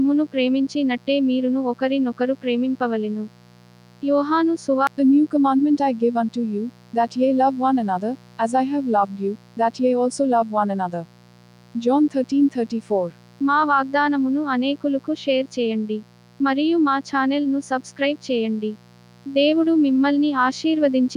మిమ్మును ప్రేమించినట్టే మీరును ఒకరినొకరు ప్రేమింపవలెను యోహాను సువా The new commandment I give unto you, that ye love one another, as I have loved you, that ye also love one another. John 13:34 మా వాగ్దానమును అనేకులకు share చేయండి మరియు మా ను సబ్స్క్రైబ్ చేయండి దేవుడు మిమ్మల్ని ఆశీర్వదించి